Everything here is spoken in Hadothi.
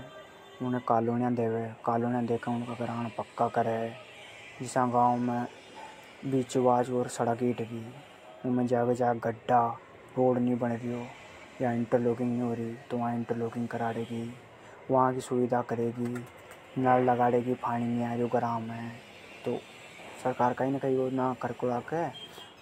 उणे कालोनियां देवे। घरा ने पक्का करे। जसा गांव में बीच में होर सड़क हीटरी ऊ में गड्ढा होर्या। वा इंटर लॉकिंग नी होरी। तो वा इंटर लॉकिंग कराडेगी। वा की सुविधा करेगी। नल लगाडेगी। सरकार कोई न कोई